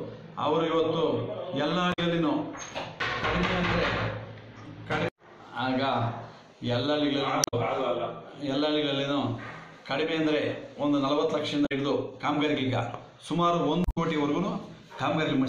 ಅವರು ಇವತ್ತು ಎಲ್ಲ ಹಳ್ಳಿಗಳಲ್ಲಿನೂ ಕಡಿಮೆ ಅಂದರೆ ಕಡಿಮೆ ಆಗ ಎಲ್ಲ ಹಳ್ಳಿಗಳಲ್ಲೂ ಎಲ್ಲ ಹಳ್ಳಿಗಳಲ್ಲಿನೂ ಕಡಿಮೆ ಅಂದರೆ ಒಂದು ನಲವತ್ತು ಲಕ್ಷದಿಂದ ಹಿಡಿದು ಕಾಮಗಾರಿಗಳೀಗ ಸುಮಾರು ಒಂದು ಕೋಟಿವರೆಗೂ ಕಾಮಗಾರಿಗಳು